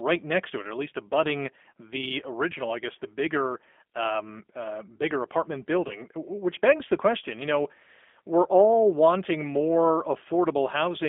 right next to it, or at least abutting the original, I guess, the bigger, um, uh, bigger apartment building. Which begs the question, you know we're all wanting more affordable housing